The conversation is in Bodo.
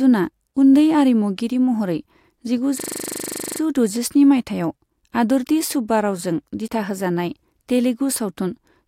उन्दै आरिमुगिरि महरै जिगुजौ दजिस्नि माइथायाव आदुर्ति सुब्बा रावजों दिथा होजानाय तेलुगु सावथुन